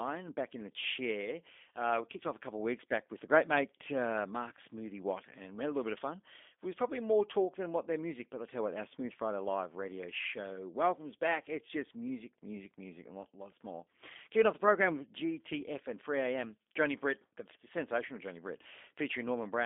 back in the chair. Uh, we kicked off a couple of weeks back with the great mate uh, Mark Smoothie Watt, and we had a little bit of fun. It was probably more talk than what their music, but I tell you what, our Smooth Friday Live radio show welcomes back. It's just music, music, music, and lots more. Kicking off the program with GTF and 3am. Johnny Britt, the sensational Johnny Britt, featuring Norman